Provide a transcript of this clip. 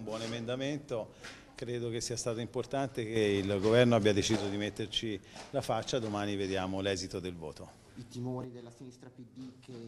buon emendamento, credo che sia stato importante che il governo abbia deciso di metterci la faccia, domani vediamo l'esito del voto. I timori della sinistra PD che